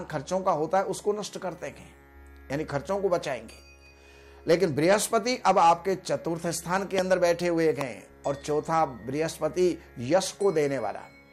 खर्चों का होता है उसको नष्ट करते हैं यानी खर्चों को बचाएंगे लेकिन बृहस्पति अब आपके चतुर्थ स्थान के अंदर बैठे हुए हैं और चौथा बृहस्पति यश को देने वाला